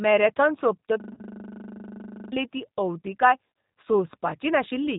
Marathon सोंपतकीर जाल्ली ती अवतिकाय सोंसपाची नाशिल्ली.